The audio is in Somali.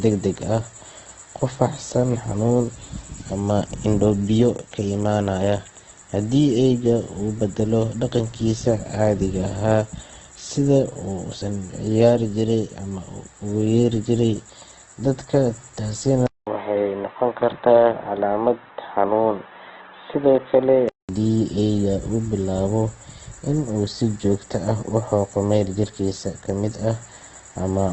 culus, qufac, san xanuun, ama indho biyo ka imaanaya In uu beddelo dhaqankiisii caadiga ahaa, sida ciyaarta ama dhawaqa uu samayn jiray In uu bilaabo xoqid joogto ah meel jirkiisa ka mid ah ama